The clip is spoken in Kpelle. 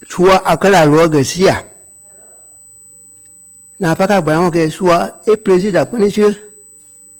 sua a kɛ́ la lɔɔi gɛ́ sia naa pâi kɛ̂i a kpanaŋɔɔ gɛ́ɛ sua é pere da kpɛ́ni seɣe gɛ́